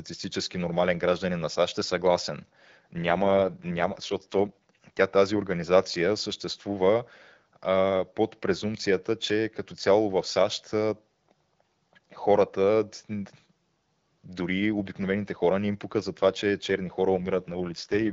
средностатистически нормален гражданин на САЩ е съгласен. Няма, няма защото то, тя тази организация съществува а, под презумцията, че като цяло в САЩ а, хората дори обикновените хора не им пука за това, че черни хора умират на улиците и